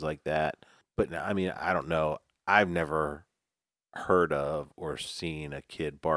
like that but i mean i don't know i've never heard of or seen a kid